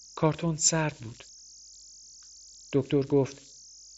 کارتون سرد بود دکتر گفت